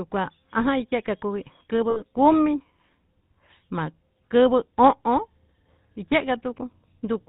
yuu kuá jan yakeyui kui, nduguu komi ma'a kuvii o'on yengua tuku yuu